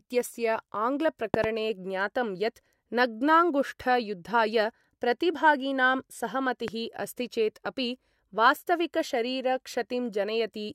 इत्यस्य आङ्ग्लप्रकरणे ज्ञातं यत् नग्नाङ्गुष्ठ युद्धाय प्रतिभागिनां सहमतिः अस्ति चेत् अपि वास्तविकशरीर क्षतिं जनयति